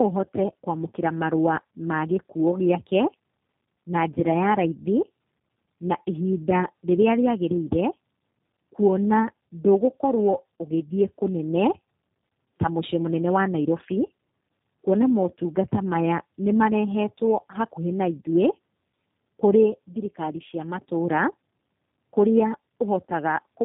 ũhote kwamũkĩra marũa ma gĩkuũ gĩake, na njĩra ya raithi, na ihinda rĩrĩa rĩagĩrĩire, kuona ndũgũkorwo ũgĩthiĩ kũnene, ta mũciĩ mũnene wa Nairobi. Kuona motungata maya nĩmarehetwo hakuhĩ na ithuĩ, kũrĩ thirikari cia matũra, kũrĩa ũhotaga